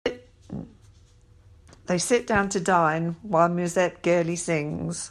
They sit down to dine, while Musette gaily sings.